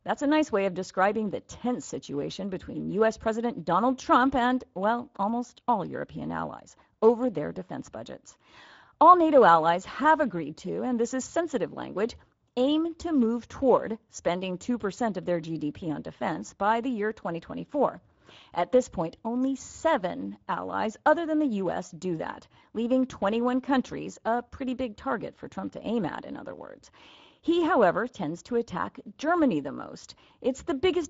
That's a nice way of describing the tense situation between U.S. President Donald Trump and, well, almost all European allies over their defense budgets. All NATO allies have agreed to, and this is sensitive language, aim to move toward spending 2% of their GDP on defense by the year 2024. At this point, only seven allies other than the U.S. do that, leaving 21 countries a pretty big target for Trump to aim at, in other words. He, however, tends to attack Germany the most. It's the biggest